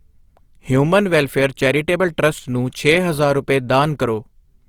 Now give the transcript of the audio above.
Human welfare charitable trust ਨੂੰ ਛੇ ਹਜ਼ਾਰ ਰੁਪਏ ਦਾਨ ਕਰੋ।